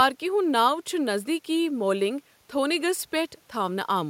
پارکہِ ہُنٛد ناو چُھ نزدیٖکی مولِنٛگ تھو٘نگِس پٮ۪ٹھ تھاونہٕ